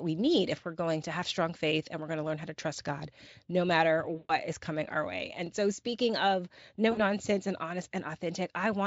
we need if we're going to have strong strong faith and we're going to learn how to trust God no matter what is coming our way. And so, speaking of no nonsense and honest and authentic, I want